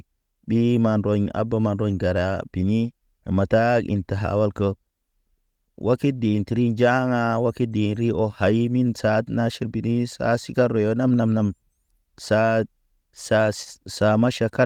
ɓi ma rɔɲi a ba ma rɔɲi dara pini. Ma ta inte ha wal ko Wa ki di tri njahan wakit, ki dḭ ho hay mḭ sad naʃ binis sa sigaro yɔ nam- nam. Sa maʃa kar